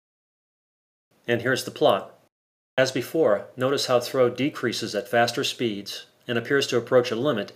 And here's the plot. As before, notice how throw decreases at faster speeds and appears to approach a limit